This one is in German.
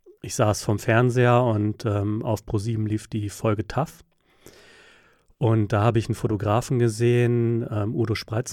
ich saß vom Fernseher und ähm, auf ProSieben lief die Folge TAF. Und da habe ich einen Fotografen gesehen, ähm, Udo Spreizenbart